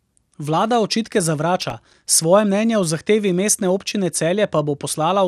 Vlada očitke zavrača, svoje mnenje o zahtevi mestne občine Celje pa bo poslala